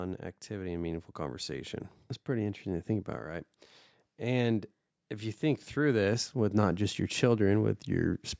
activity and meaningful conversation? It's pretty interesting to think about, right? And if you think through this with not just your children, with your